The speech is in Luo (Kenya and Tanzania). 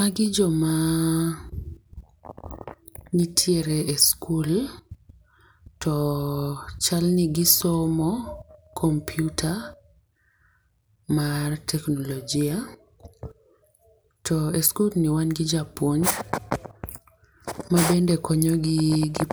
Magi joma nitiere e skul, to chal ni gisomo computer, mar teknolojia. To e skulni wan gi japuonj, ma bende konyogi gi